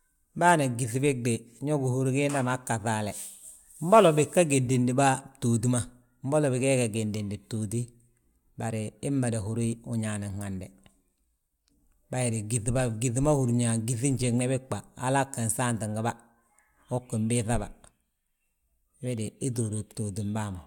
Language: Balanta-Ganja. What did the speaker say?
Baana gyíŧi bég de ñe gihúri giinda ma gaŧi hale. Mboli bii gga gédidi bà btooti ma, mbo bigee ga gédindi btooti, bari ii mmada húri uñaani hande. Bayiri yíŧi bà, gyíŧi ma húrin yaa gyíŧi njiŋne bég bà, halaa ggin saanti ngi bà, ii ggim biiŧa bà. We de ii ttúur btootim bàa ma,